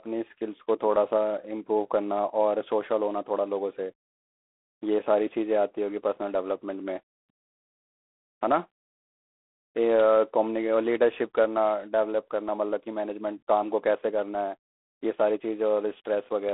अपनी स्किल्स को थोड़ा सा इम्प्रूव करना और सोशल होना थोड़ा लोगों से ये सारी चीज़ें आती होगी पर्सनल डेवलपमेंट में है ना ये कम्युनिके लीडरशिप करना डेवलप करना मतलब कि मैनेजमेंट काम को कैसे करना है ये सारी चीज़ें और स्ट्रेस वगैरह